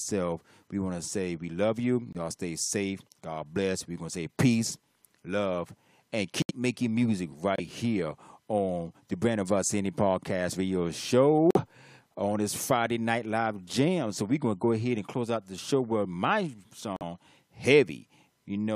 myself. We want to say we love you. Y'all stay safe. God bless. We're going to say peace, love, and keep making music right here on the Brand of Us Indie Podcast Radio Show on this Friday Night Live Jam. So we're going to go ahead and close out the show with my song, Heavy. You know,